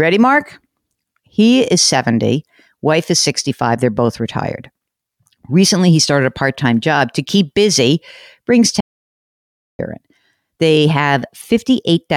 ready, Mark? He is 70, wife is 65, they're both retired. Recently, he started a part time job to keep busy, brings year in. They have $58,000